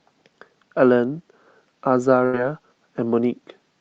Ellen Azaria and Monique